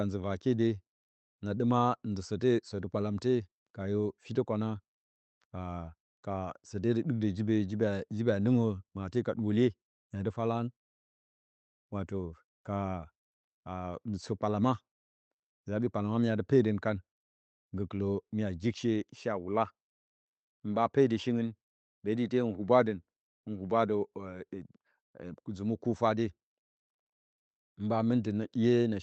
zə vaakye de, na ɗɨma ndɨ səte sətɨ kpalamte, ka yo fitə-kwana ka səte dɨ ɗɨk də jiibe a nɨngə mate ka ɗwolye, mya dɨ fglarə wato ka nyisə kpalama mya dɨ pedə kan gəkɨlə mya jɨk she shea wula hɨ ɓa pedə, shingɨ beetɨ ite hɨn hubadə, hɨ hubadə zɨmwo-kwufade hɨ ɓa mɨndən a ɗiye, na